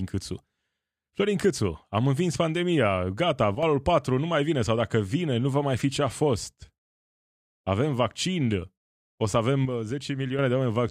Câțu. Florin Câțu, am învins pandemia, gata, valul 4 nu mai vine sau dacă vine nu va mai fi ce a fost. Avem vaccin, o să avem 10 uh, milioane de oameni